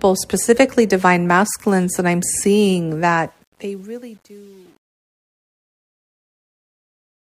specifically divine masculines, that I'm seeing that they really do desire